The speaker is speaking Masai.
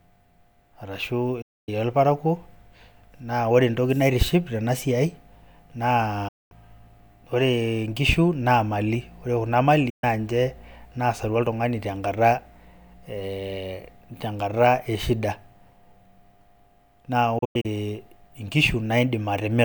arashu orparakuo, na ore entoki naitiship tenasiai, naa, ore nkishu, naa mali. Ore kuna mali, na nche nasaru oltung'ani tenkata, tenkata eshida. Na ore inkishu, na idim atimira